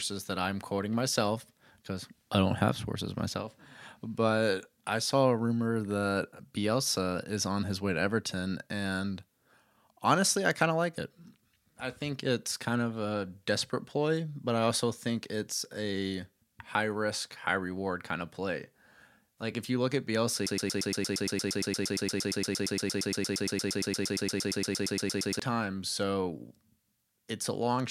that I'm quoting myself because I don't have sources myself, but I saw a rumor that Bielsa is on his way to Everton, and honestly, I kind of like it. I think it's kind of a desperate ploy, but I also think it's a high risk, high reward kind of play. Like if you look at Bielsa, time, so it's a long